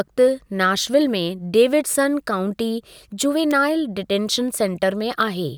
वक़्ति नाशविल में Davidson County Juvenile Detention Center में आहे।